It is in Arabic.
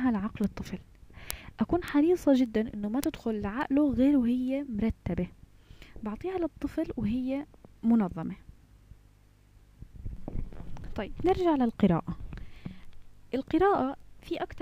لعقل الطفل أكون حريصة جدا أنه ما تدخل لعقله غير وهي مرتبة بعطيها للطفل وهي منظمة طيب نرجع للقراءة القراءة في أكثر